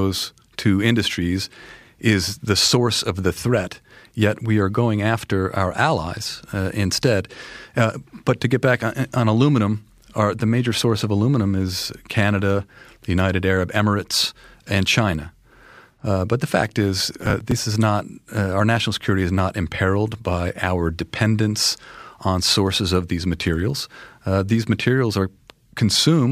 those two industries is the source of the threat. Yet we are going after our allies uh, instead. Uh, but to get back on, on aluminum are the major source of aluminum is Canada, the United Arab Emirates, and China. Uh, but the fact is, uh, this is not uh, our national security is not imperiled by our dependence on sources of these materials. Uh, these materials are consumed,